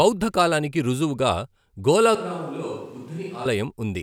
బౌద్ధ కాలానికి ఋజువుగా గోలా గ్రామంలో బుద్ధుని ఆలయం ఉంది.